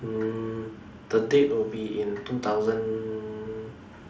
mm the date will be in two thousand